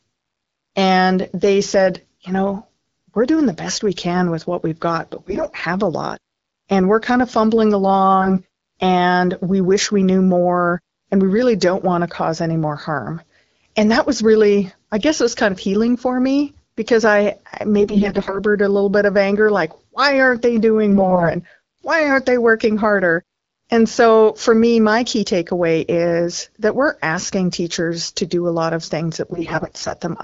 And they said, you know, we're doing the best we can with what we've got, but we don't have a lot. And we're kind of fumbling along and we wish we knew more and we really don't want to cause any more harm. And that was really, I guess it was kind of healing for me because I, I maybe had harbored a little bit of anger, like, why aren't they doing more? And why aren't they working harder? And so for me, my key takeaway is that we're asking teachers to do a lot of things that we haven't set them